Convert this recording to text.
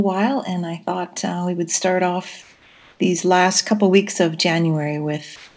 while. And I thought uh, we would start off these last couple weeks of January with